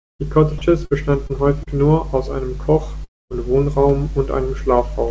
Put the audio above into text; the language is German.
Die Cottages bestanden häufig nur aus einem Koch- und Wohnraum und einem Schlafraum.